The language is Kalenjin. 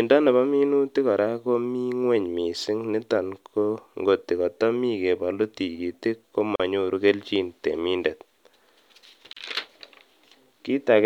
nebo minutik komi ngweny kot misink niton ngot kokotomi kebolu tigitik komonyoru keljin temindet kit ake